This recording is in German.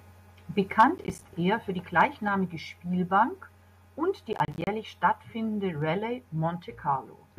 Bekannt ist er für die gleichnamige Spielbank und die alljährlich stattfindende Rallye Monte Carlo.